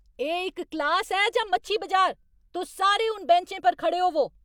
एह् इक क्लास ऐ जां मच्छी बजार? तुस सारे हून बैंचें पर खड़े होवो !